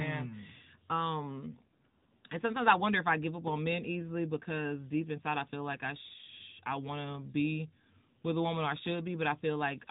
saying? Mm. Um, and sometimes I wonder if I give up on men easily because deep inside I feel like I sh- I want to be with a woman or I should be, but I feel like